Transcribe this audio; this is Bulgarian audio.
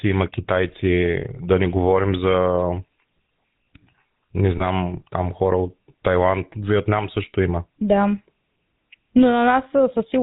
има китайци, да не говорим за не знам, там хора от Тайланд, Виетнам също има. Да. Но на нас със